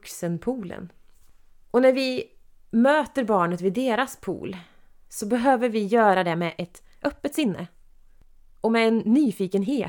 vuxenpoolen. Och när vi möter barnet vid deras pool så behöver vi göra det med ett öppet sinne och med en nyfikenhet